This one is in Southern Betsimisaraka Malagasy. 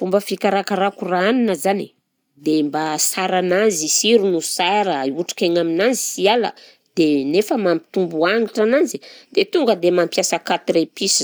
Fomba fikarakarako raha hanina zany, dia mba hahasara ananzy, sirony ho sara, otrikaigna aminazy sy hiala, dia nefa mampitombo hagnitra ananzy dia tonga dia mampiasa quatre épices